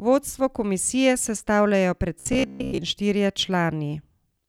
Vodstvo komisije sestavljajo predsednik in štirje člani.